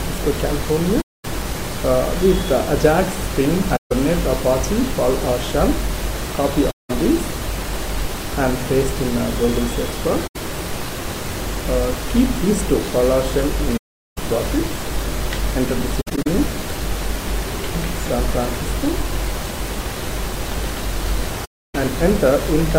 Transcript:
Francisco, California uh, with uh, Ajax, Spring, Hibernate, Apache, Fall, or Shell. Copy these and paste in a uh, Google search bar. Uh, keep these two Fall or Shell in project. Enter the city name, San Francisco and enter in